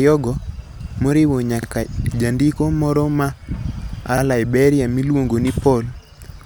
ariyogo, moriwo nyaka jandiko moro ma a Liberia miluongo ni Paul,